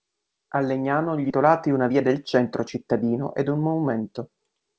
A Legnano gli intitolati una via del centro cittadino ed un monumento.